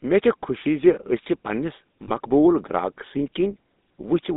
مےٚ چھےٚ خوشی ز أسۍ چھ پننس مقبول گرٛاکھ سنٛدۍ کِنۍ وُژھٕ